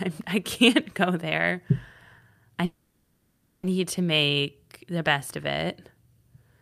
I'm, I can not go there. I need to make the best of it.